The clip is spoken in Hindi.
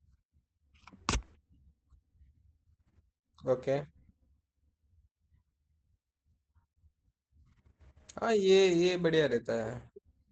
ओके हाँ ये ये बढ़िया रहता है